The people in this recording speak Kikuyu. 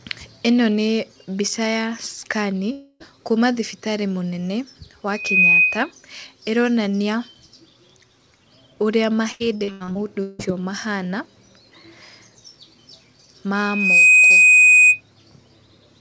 ĩno nĩ mbica ya scan ,kuuma thibitarĩ mũnene wa Kenyatta, ĩronania ũrĩa mahĩndĩ ma mũndũ ũcio mahaana, ma moko.